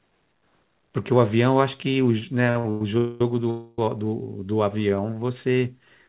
Porque o avião, eu acho que o, j- né, o jogo do, do, do avião, você